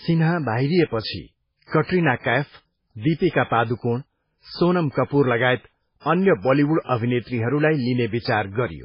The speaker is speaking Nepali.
सिन्हा बाहिरिएपछि, कट्रिना कैफ, दीपिका पादुकोण, सोनम कपुरलगायत अन्य बलिउड अभिनेत्रीहरूलाई लिने विचार गरियो।